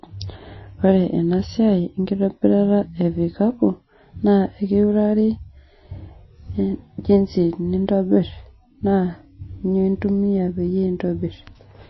ore ena siai enkitobirata e kikapu naa ekiutari jinsi nintobirr naa inyoo intumia peyie intobirr